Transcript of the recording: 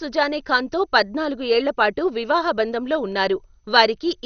Suzanne ఖాన్తో పద్నాలుగు ఏళ్ళ పాటు వివాహబంధంలో ఉన్నారు, వారికి